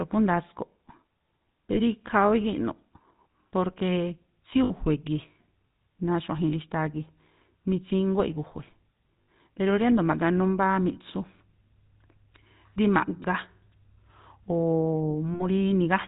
phú ndasko̱ꞌ, pero ikhaa ú igíꞌnu̱ꞌ, porke tsígu̱jue̱ gii̱, náa̱ xuajin rí xtáá gii̱. Mitsínguá igu̱jue̱, pero riándo̱ ma̱ꞌganú mbá miꞌtsú rí ma̱ꞌgá, o̱o̱o̱ mú rí nigájnu̱ꞌ